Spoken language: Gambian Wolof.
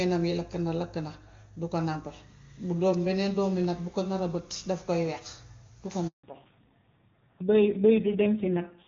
weenam yi lakk na lakk na du ko nàmpal. Bu doom, beneen doomom bi nag bu ko nar a bëtt daf koy wéq du ko nàmpal. Béy béy du dem si nag